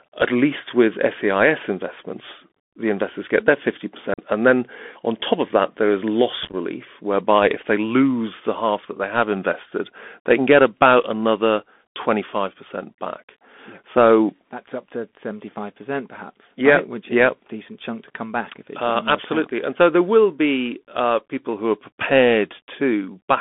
at least with SEIS investments, the investors get their 50%. And then on top of that, there is loss relief, whereby if they lose the half that they have invested, they can get about another 25% back. So that's up to seventy five percent, perhaps. Yeah, right? which is a decent chunk to come back if it. Uh, absolutely, and so there will be uh, people who are prepared to back